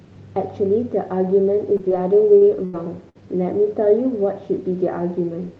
actually the argument is the other way round let me tell you what should be the argument